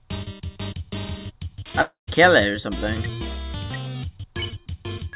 I kill it or something.